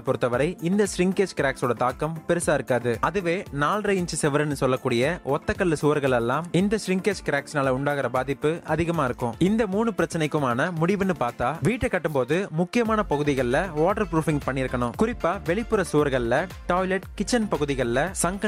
பொறுத்தவரை இந்த ஸ்ரிங்கேஜ் கிராக்ஸோட தாக்கம் பெருசா இருக்காது அதுவே நாலரை இன்ச் செவருன்னு சொல்லக்கூடிய ஒத்தக்கல்லு சுவர்கள் எல்லாம் இந்த ஸ்ரிங்கேஜ் கிராக்ஸ்னால உண்டாகிற பாதிப்பு அதிகமா இருக்கும் இந்த மூணு பிரச்சனைக்குமான முடிவுன்னு பார்த்தா வீட்டை கட்டும்போது முக்கியமான பகுதிகளில் சுவர்களை வாட்டர் ப்ரூஃபிங் பண்ணியிருக்கணும் குறிப்பா வெளிப்புற சுவர்களில் டாய்லெட் கிச்சன் பகுதிகளில் சங்கன்